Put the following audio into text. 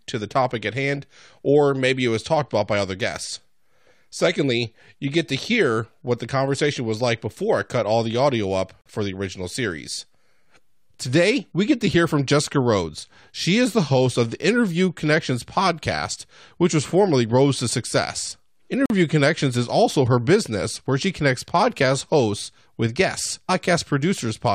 to the topic at hand, or maybe it was talked about by other guests. Secondly, you get to hear what the conversation was like before I cut all the audio up for the original series. Today, we get to hear from Jessica Rhodes. She is the host of the Interview Connections podcast, which was formerly Rhodes to Success. Interview Connections is also her business where she connects podcast hosts with guests. Podcast Producers